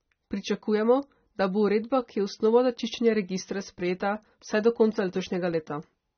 Pričakujemo, da bo uredba, ki je osnova za čiščenje registra, sprejeta vsaj do konca letošnjega leta!